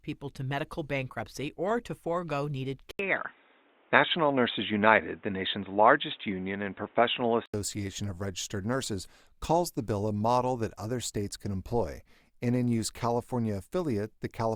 people to medical bankruptcy or to forego needed care. National Nurses United, the nation's largest union and professional association of registered nurses, calls the bill a model that other states can employ. NNU's California affiliate, the